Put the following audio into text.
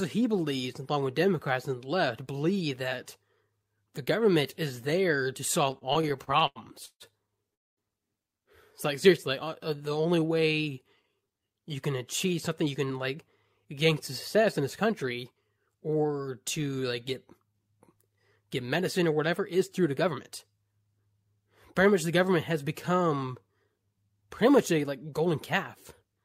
he believes, along with Democrats and the left, believe that the government is there to solve all your problems. It's like, seriously, uh, uh, the only way you can achieve something, you can, like, gain success in this country, or to, like, get get medicine or whatever, is through the government. Pretty much the government has become pretty much a, like, golden calf.